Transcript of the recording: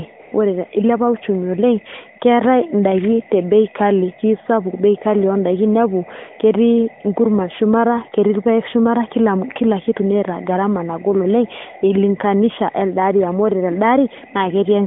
ilepa uchumi oleng' keetai ndaiki te bei kali kesapuk bei kali oo ndaiki inepu ketii nkurman shumata, ketii irpaek shumata, kila kitu neeta garama nagol oleng' o ilinganisha o elde ari amu telde ari naa ketii